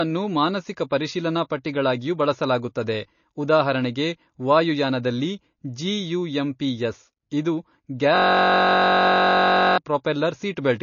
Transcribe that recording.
ಮಾನಸಿಕ ಪರಿಶೀಲನಾಪಟ್ಟಿಗಳಾಗಿಯೂ ಬಳಸಲಾಗುತ್ತದೆ, ಉದಾಹರಣೆಗೆ ವಾಯುಯಾನದಲ್ಲಿ: "G U M P S", ಇದು "ಗ್ಯಾಸ್-ಅಂಡರ್‌ಕ್ಯಾರೇಜ್-ಮಿಕ್ಸ್ಚರ್-ಪ್ರೊಪೆಲ್ಲರ್-ಸೀಟ್‌ಬೆಲ್ಟ್‌ಗಳು".